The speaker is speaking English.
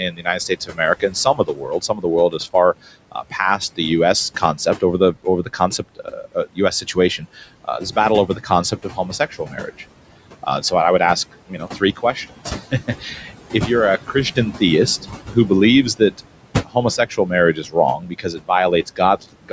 in the United States of America and some of the world. Some of the world is far uh, past the U.S. concept over the over the concept U.S. Uh, situation. there's a battle over the concept of homosexual marriage. Uh, so I would ask, you know, three questions. if you're a Christian theist who believes that homosexual marriage is wrong because it violates God,